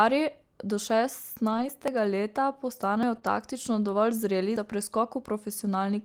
do šestnajstega leta postanejo taktično dovolj zreli za preskok v profesionalni